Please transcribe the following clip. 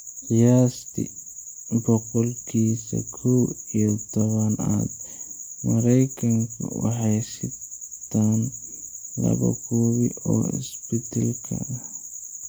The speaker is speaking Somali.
Qiyaastii boqolkiba kow iyo tooban dadka Maraykanku waxay sitaan laba koobi oo isbeddelkan ah.